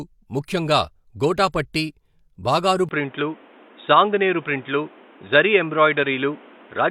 ముఖ్యంగా గోటాపట్టి , బాగారు ప్రింట్లు, సాంగనేర్ ప్రింట్లు, జరీ ఎంబ్రాయిడరీలు